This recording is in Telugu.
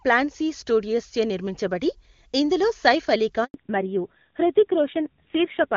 ప్లాన్ సి స్టూడియోస్ చే నిర్మించబడి, ఇందులో సైఫ్ అలీ ఖాన్ మరియు హృతిక్ రోషన్ శీర్ష